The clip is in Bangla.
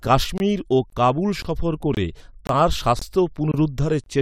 কাশ্মীর ও কাবুল সফর করে তাঁর স্বাস্থ্য পুনরুদ্ধারের